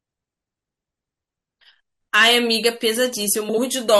Ai, amiga, pesadíssimo, morro de